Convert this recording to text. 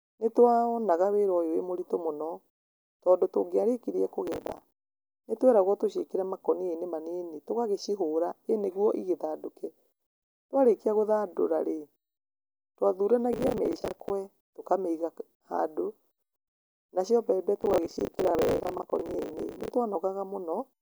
nĩ tuonaga wĩra ũyũ wĩmũritũ mũno, tondũ tũngĩarĩkirie kũgetha, nĩ tweragwo tũciĩkĩre makũnia-inĩ manini, tũgagĩcihũra ĩnĩguo igĩthandũke, twarĩkia gũthandũra rĩ, twathuranagia mĩcakwe tũkamĩiga handũ, nacio mbembe tũgagĩciĩkĩra wega makũnia-inĩ, nĩ twanogaga mũno